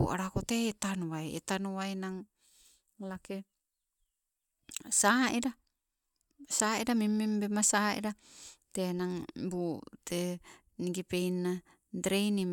laboalako tee etanuwai, etanuwainang lakee saela, saela mingming bema saela, te enang buu te nigipei nna dreeining